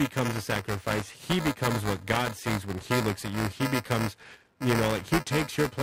becomes a sacrifice. He becomes what God sees when he looks at you. He becomes, you know, like he takes your